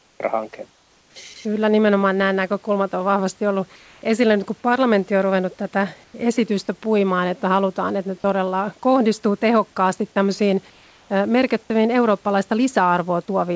rahan käyttö. Kyllä nimenomaan nämä näkökulmat on vahvasti ollut esillä nyt, kun parlamentti on ruvennut tätä esitystä puimaan, että halutaan, että ne todella kohdistuu tehokkaasti tämmöisiin merkittäviin eurooppalaista lisäarvoa tuoviin